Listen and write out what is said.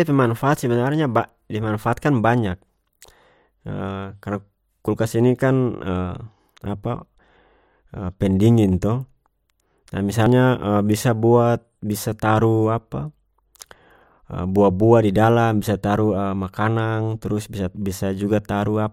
dia pe manfaat sebenarnya ba-dimanfaatkan banyak kalu kulkas ini kan apa pendingin to misalnya bisa buat bisa taru apa buah buah di dalam bisa taru makanang trus bisa-bisa juga taru apa